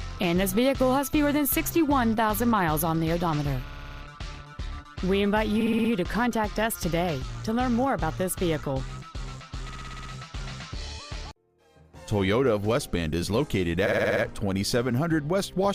and this vehicle has fewer than 61,000 miles on the odometer. We invite you to contact us today to learn more about this vehicle. Toyota of West Bend is located at 2700 West